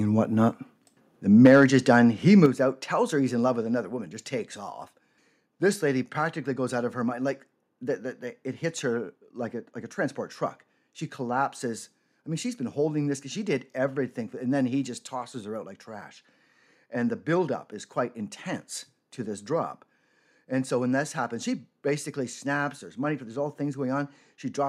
and whatnot. The marriage is done. He moves out, tells her he's in love with another woman, just takes off. This lady practically goes out of her mind. Like the, the, the, it hits her like a like a transport truck. She collapses. I mean, she's been holding this. because She did everything, and then he just tosses her out like trash. And the buildup is quite intense to this drop. And so when this happens, she basically snaps. There's money, there's all things going on. She drops